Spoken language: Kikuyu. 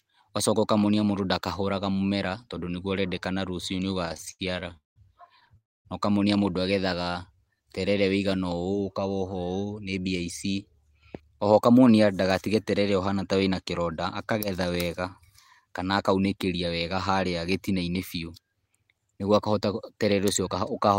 ũgacoka ũkamwonia mũndũ ndakahũraga mũmera, tondũ nĩguo ũrendekana rũciũ nĩ ũgaciara, na ũkamwonia mũndũ agethaga terere ũgana ũũ, ũkawoha ũũ, nĩ mbia ici, oho ũkamwonia ndagatige terere ũhana ta wĩ na kĩronda, akagetha wega kana akaunĩkĩria wega harĩa gĩtina-inĩ biũ, nĩguo akahota terere ũcio ũkaahota